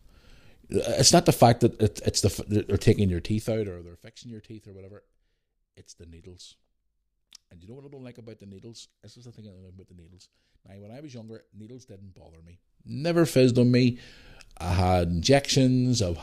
It's not the fact that it, it's the they're taking your teeth out or they're fixing your teeth or whatever. It's the needles. And you know what I don't like about the needles? This is the thing I don't like about the needles. Now, when I was younger, needles didn't bother me. Never fizzed on me. I had injections. I've